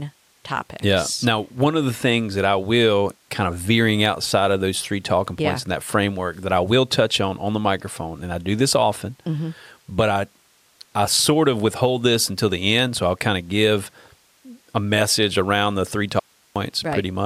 topics. Yeah. Now, one of the things that I will kind of veering outside of those three talking points yeah. and that framework that I will touch on on the microphone, and I do this often, mm-hmm. but I I sort of withhold this until the end, so I'll kind of give a message around the three talking points right. pretty much.